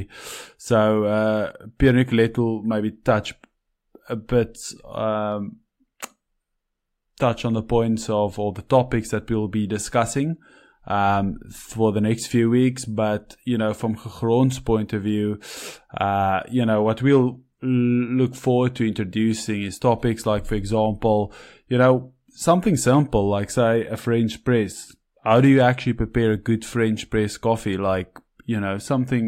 So, uh, Pierre Nicolette will maybe touch a bit um, touch on the points of all the topics that we'll be discussing um, for the next few weeks. But you know, from Grond's point of view, uh, you know what we'll look forward to introducing is topics like, for example, you know something simple like say a French press. How do you actually prepare a good French press coffee? Like you know something